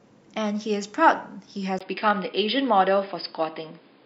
and he is proud he has become the Asian model for squatting